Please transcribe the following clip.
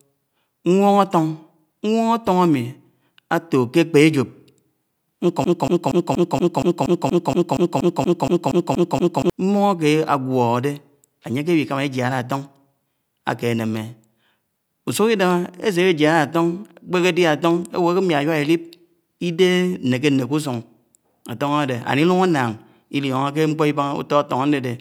n'won atón n'won aṫon ámi áto ké eḱpe ájop, nkop ńwon áké ágwohodé anyé ké eẃikámá ejiálá áton áke néné uśuk idáhá, eséjiála áton ákoéké dia áton, ẽwo áwawak llip idehé nnéké nnéké uśun áton ádedé llúng ánnáng llionóke ńkpo íbaha uto áton ákpéké ádédé